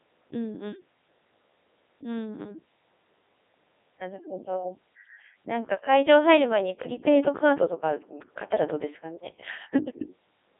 うん。うん。うんうんなるほど。なんか会場入る前にプリペイドカードとか買ったらどうですかね。